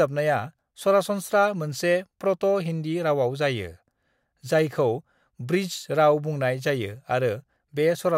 रोजाबनाया सरासनस्रा मोनसे प्र'ट'-हिन्दी रावाव जायो, जायखौ बृज राव बुंनाय जायो आरो बे